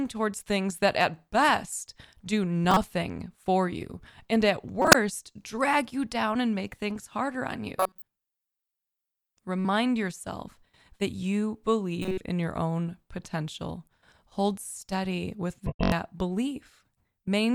towards things that at best do nothing for you, and at worst drag you down and make things harder on you. Remind yourself that you believe in your own potential. Hold steady with that belief.